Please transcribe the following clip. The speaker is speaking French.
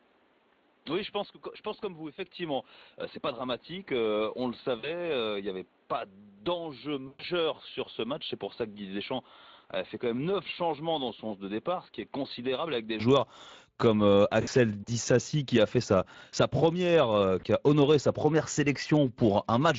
Oui, je pense que je pense comme vous effectivement. Euh, c'est pas dramatique, euh, on le savait. Euh, il n'y avait pas d'enjeu majeur sur ce match. C'est pour ça que Didier Deschamps a fait quand même neuf changements dans son sens de départ, ce qui est considérable avec des joueurs comme Axel Dissassi qui a fait sa sa première, qui a honoré sa première sélection pour un match